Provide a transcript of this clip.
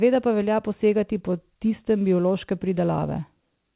Seveda pa velja posegati po tistem biološke pridelave.